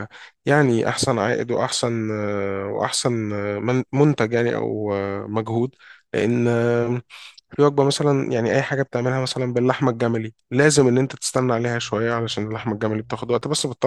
يعني احسن عائد واحسن آه، واحسن آه، من- منتج يعني او آه، مجهود لان آه، في وجبة مثلا يعني أي حاجة بتعملها مثلا باللحمة الجملي لازم إن أنت تستنى عليها شوية علشان اللحمة الجملي بتاخد وقت بس بتطلع